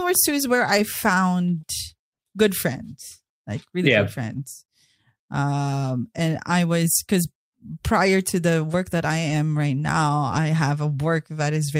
Wars 2 is where I found good friends, like really yeah. good friends. Um, and I was because prior to the work that I am right now, I have a work that is